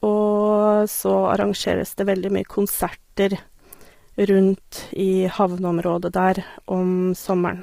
Og så arrangeres det veldig mye konserter rundt i havneområdet der om sommeren.